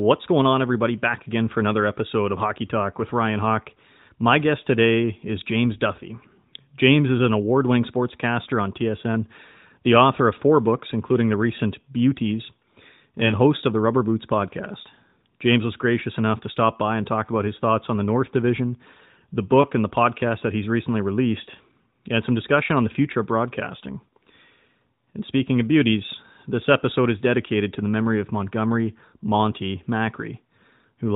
What's going on, everybody? Back again for another episode of Hockey Talk with Ryan Hawk. My guest today is James Duthie. James is an award winning sportscaster on TSN, the author of four books, including the recent Beauties, and host of the Rubber Boots podcast. James was gracious enough to stop by and talk about his thoughts on the North Division, the book and the podcast that he's recently released, and some discussion on the future of broadcasting. And speaking of beauties, this episode is dedicated to the memory of Montgomery Monty Macri, who